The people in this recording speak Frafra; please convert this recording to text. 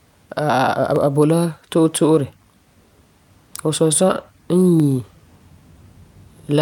a, a boi la to'ore to'ore. Fu sunsua n yie